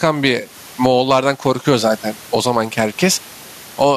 bir Moğollardan korkuyor zaten o zamanki herkes. O